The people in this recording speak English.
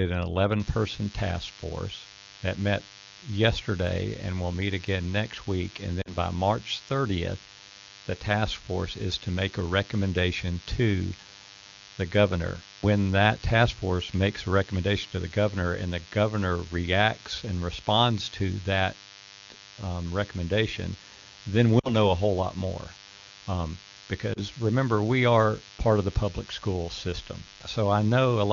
an 11 person task force that met yesterday and will meet again next week. And then by March 30th, the task force is to make a recommendation to the governor. When that task force makes a recommendation to the governor and the governor reacts and responds to that um, recommendation, then we'll know a whole lot more. Um, because remember, we are part of the public school system. So I know a